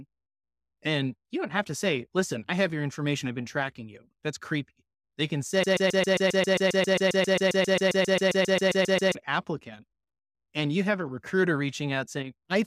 and you don't have to say, listen, I have your information. I've been tracking you. That's creepy. They can say, an applicant and you have a recruiter reaching out saying, I